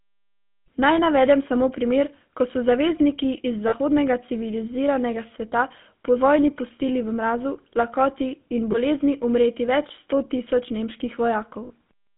Naj navedem samo primer, ko so zavezniki iz zahodnega civiliziranega sveta po vojni pustili v mrazu, lakoti in bolezni umreti več sto tisoč nemških vojakov.